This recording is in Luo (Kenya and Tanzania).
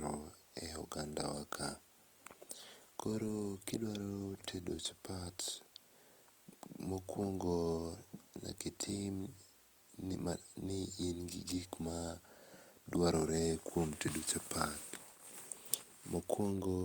e ogandawa ka. Koro kidwaqro tedo chapat, mokuongo nyaka iting' ni in gi gik madwarore kuom tedo chapat. Mokuongo